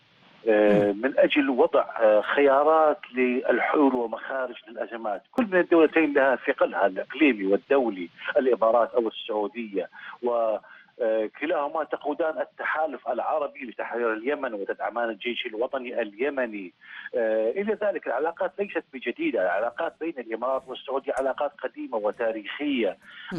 من اجل وضع خيارات للحلول ومخارج للازمات، كل من الدولتين لها ثقلها الاقليمي والدولي، الامارات او السعوديه و آه، كلاهما تقودان التحالف العربي لتحرير اليمن وتدعمان الجيش الوطني اليمني آه، الى ذلك العلاقات ليست بجديده العلاقات بين الامارات والسعوديه علاقات قديمه وتاريخيه